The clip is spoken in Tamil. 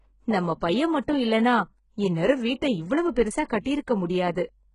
நம்ம பையன் மட்டும் இல்லனா இன்னேரம் வீட்டை இவ்வளவு பெரிசா கட்டியிருக்க முடியாது